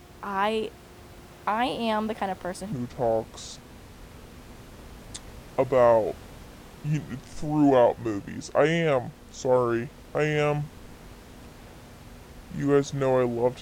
I I am the kind of person who talks about you know, throughout movies. I am, sorry. I am. You guys know I love